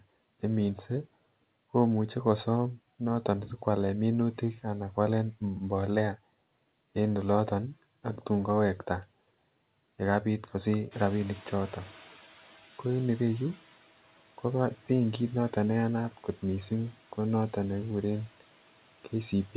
neminse, komuchi kosom noton sikwale minutik anan kwalen mbolea en oloton ang tun kowekta yekabit kosich rabiinik choton. Ko en ireu, ko benkit noton ne yanat kot mising ko noton nekikuren Kenya comercial